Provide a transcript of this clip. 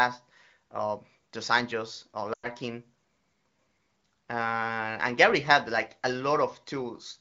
past. Uh, Dos Anjos, or uh, Larkin. Uh, and Garry had like a lot of tools